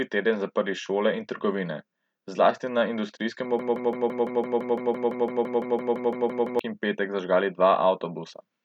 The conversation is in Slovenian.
teden zaprli šole in trgovine, zlasti na industrijskem in petek zažgali dva avtobusa.